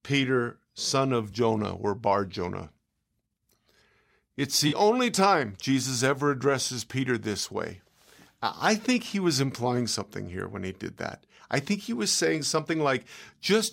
Peter, son of Jonah, or Bar Jonah. It's the only time Jesus ever addresses Peter this way. I think he was implying something here when he did that. I think he was saying something like, just